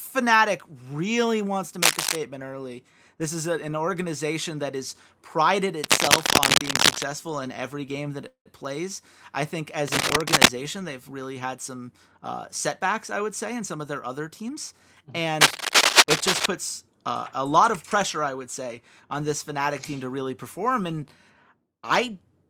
Fnatic really wants to make a statement early. This is a, an organization that is prided itself on being successful in every game that it plays. I think as an organization, they've really had some uh, setbacks, I would say, in some of their other teams, mm-hmm. and it just puts uh, a lot of pressure, I would say, on this Fnatic team to really perform. And I,